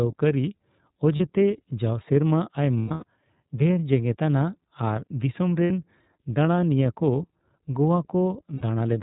ᱠᱟᱹᱨᱤ ᱚᱡᱮᱛᱮ ᱡᱟᱣ ᱥᱮᱨᱢᱟ ᱟᱭᱢᱟ ᱰᱷᱮᱨ ᱡᱮᱸᱜᱮᱛᱟᱱᱟᱜ ᱟᱨ ᱫᱤᱥᱚᱢ ᱨᱮᱱ ᱫᱟᱲᱟᱱᱤᱭᱟᱹ ᱠᱚ ᱜᱳᱣᱟ ᱠᱚ ᱫᱟᱲᱟ ᱞᱮᱫᱟ